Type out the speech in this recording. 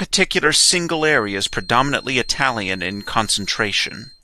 particular single area is predominantly Italian in concentration.